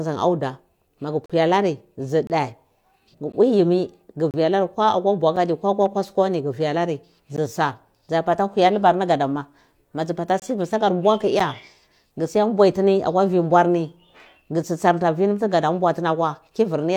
alari magu pwi alari dzi dhegu pwi yimi gu bwi alor ko akwa bokati ghu viatari dzu sa dzu bata huya libar nir gadamu madar bata sivi sakur mbwa kiya ghu suwon mbwaitini akwa vi mbwo gha tsatsantar kirni vitiga mbwarni akwa ghu